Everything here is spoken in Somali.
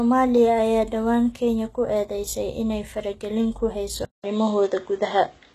Soomaaliya ayaa dhawaan Kenya ku eedeysay inay faragelin ku heyso arrimahooda gudaha.